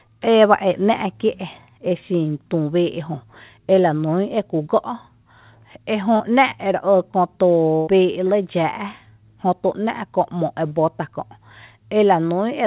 eba e ‘nⱥ’ kié’ exin tü bee´jö ela nún e kú gó’ ejö nⱥ’ ere ɇ köö too bee’ lɇ dxáa’ jötu ‘nⱥ’ köö ‘mo ebótá’ kö’ ela nún e